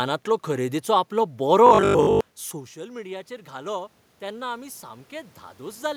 दुकानांतलो खरेदेचो आपलो बरो अणभव सोशल मिडियाचेर घालो तेन्ना आमी सामके धादोस जाल्ले.